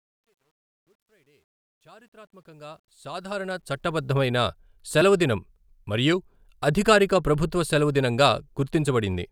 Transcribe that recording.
యూకేలో, Good Friday చారిత్రాత్మకంగా సాధారణ చట్టబద్ధమైన సెలవుదినం మరియు అధికారిక ప్రభుత్వ సెలవు దినంగా గుర్తించబడింది.